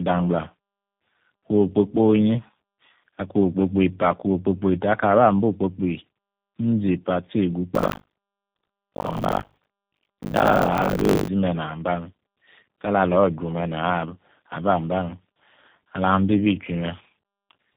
ndangbala. Ak'un okpokponyi, akun okpokpo epa, akun okpokpo eta. Akaa abanba okpokpo nzepa atsi egu kpa, waanba ikalalangange ozime naa uba me, i ka lalo ju naa! uba me'. Alababi itchi me,